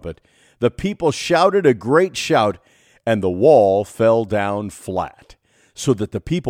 the people shouted a great shout, and the wall fell down flat, so that the people